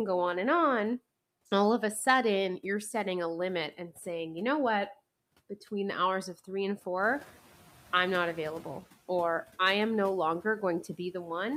go on and on. All of a sudden, you're setting a limit and saying, you know what? between the hours of three and four, I'm not available, or I am no longer going to be the one